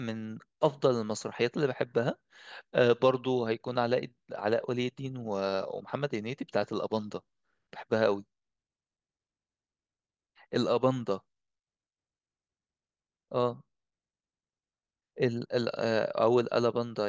من افضل المسرحيات اللي بحبها آه، برضو هيكون علاء علاء ولي الدين و- ومحمد هنيدي بتاعت الأباندا بحبها قوي الأباندا اه ال ال آه، او الالاباندا